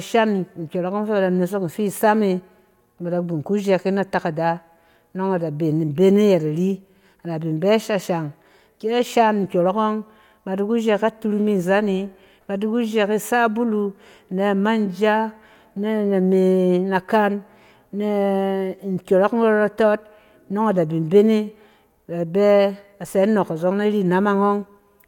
shan nkyↄrↄk fɛ ba da nesek nfi sam e. Ba da bin ku jɛk e na takada nang ada bin bene ayɛt aria da bin bɛ shashang. kɛ shang nkyↄrↄk ↄng, ba da ku jɛk aturmi zani, ba da ku jɛk isabulu na manja, nɛ na me nakan, nɛ nkyↄrↄk nrↄtↄt, nↄng ada bin bene da bɛ, asɛ nↄk azↄng nari namong ↄng.